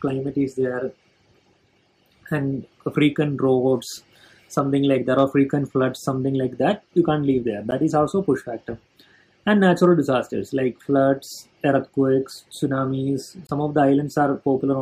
climate is there and frequent roads something like that or frequent floods something like that you can't live there that is also push factor and natural disasters like floods earthquakes tsunamis some of the islands are popular